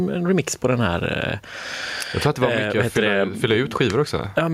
remix på den här? Eh, jag tror att det var mycket eh, att fylla, fylla, ut skivor också. Ja,